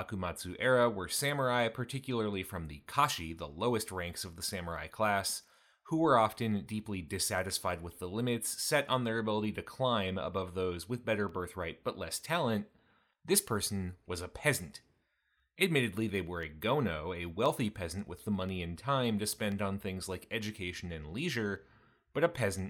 Bakumatsu era were samurai, particularly from the Kashi, the lowest ranks of the samurai class, who were often deeply dissatisfied with the limits set on their ability to climb above those with better birthright but less talent, this person was a peasant Admittedly, they were a gono, a wealthy peasant with the money and time to spend on things like education and leisure, but a peasant